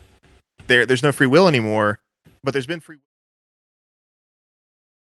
there there's no free will anymore. But there's been free will for all of humans, humankind, right.